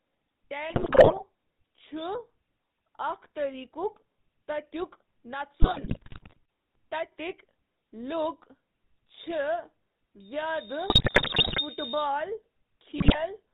tango, کھین، کاروبار تہٕ باقی